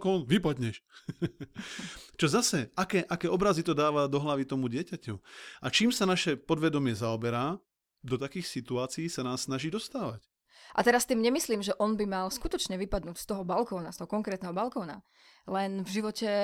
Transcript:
balkón, vypadneš. čo zase, aké, aké obrazy to dáva do hlavy tomu dieťaťu. A čím sa naše podvedomie zaoberá, do takých situácií sa nás snaží dostávať. A teraz tým nemyslím, že on by mal skutočne vypadnúť z toho balkóna, z toho konkrétneho balkóna. Len v živote